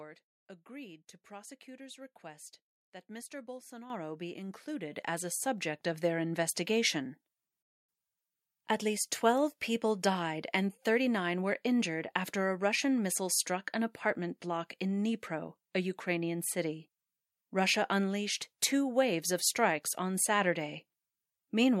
Court agreed to prosecutors' request that Mr. Bolsonaro be included as a subject of their investigation. At least 12 people died and 39 were injured after a Russian missile struck an apartment block in Dnipro, a Ukrainian city. Russia unleashed two waves of strikes on Saturday.